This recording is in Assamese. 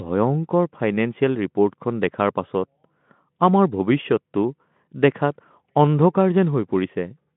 ভয়ংকৰ ফাইনেঞ্চিয়েল ৰিপৰ্টখন দেখাৰ পাছত আমাৰ ভৱিষ্যতটো দেখাত অন্ধকাৰ যেন হৈ পৰিছে।